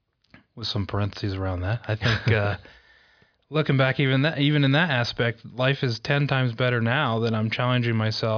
with some parentheses around that i think uh, looking back even that even in that aspect life is 10 times better now that i'm challenging myself